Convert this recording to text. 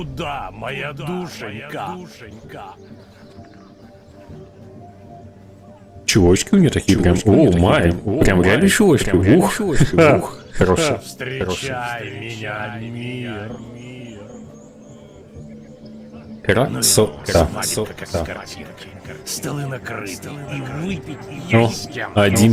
Туда, моя душенька. Чулочки у нее такие прям. О, май. Прям реально чулочки. Ух. ха Хорошие. Встречай меня, мир. Красота. Ну, свадебка, как на картинке. Столы накрыты. И выпить ну,